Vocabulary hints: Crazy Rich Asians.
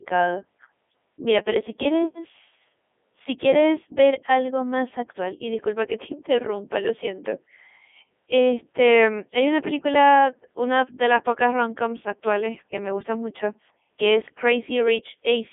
complicado. Mira, pero si quieres, si quieres ver algo más actual, y disculpa que te interrumpa, lo siento. Este, mm, hay una película, una de las pocas rom-coms actuales que me gusta mucho, que es Crazy Rich Asi-